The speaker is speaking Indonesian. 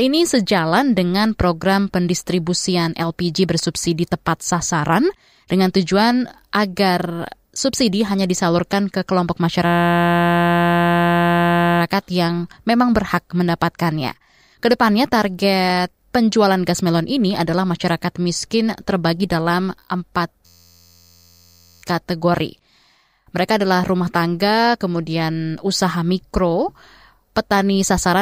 ini sejalan dengan program pendistribusian LPG bersubsidi tepat sasaran dengan tujuan agar subsidi hanya disalurkan ke kelompok masyarakat yang memang berhak mendapatkannya. Kedepannya target penjualan gas melon ini adalah masyarakat miskin terbagi dalam empat kategori. Mereka adalah rumah tangga, kemudian usaha mikro, petani sasaran